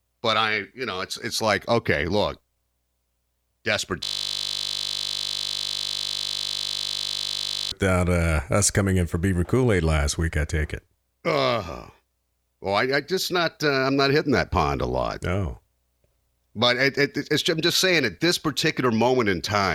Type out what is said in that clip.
But I, you know, it's it's like, okay, look, desperate without uh, us coming in for Beaver Cool Aid last week, I take it. Oh, uh, well, I, I, just not, uh, I'm not hitting that pond a lot. No. But it, it, I'm just saying at this particular moment in time,